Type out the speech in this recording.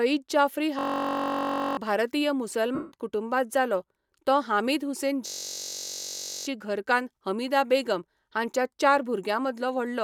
सईद जाफ्री भारतीय मुसलमान कुटुंबांत जालो, तो हामीद हुसेन ताची घरकान्न हमीदा बेगम हांच्या चार भुरग्यांमदलो व्हडलो.